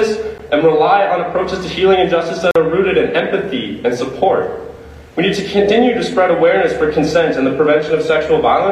and rely on approaches to healing and justice that are rooted in empathy and support. We need to continue to spread awareness for consent and the prevention of sexual violence,